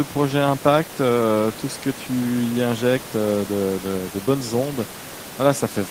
projet Impact, euh, tout ce que tu y injectes euh, de, bonnes ondes. Voilà, ça fait